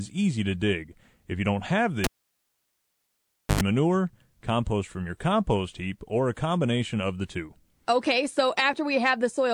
is easy to dig. If you don't have this manure, compost from your compost heap, or a combination of the two. Okay, so after we have the soil